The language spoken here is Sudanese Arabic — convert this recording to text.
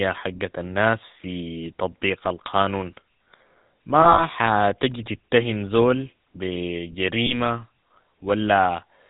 حق الناس في تطبيق القانون، ما حتجي تتهم زول بي جريمة ولا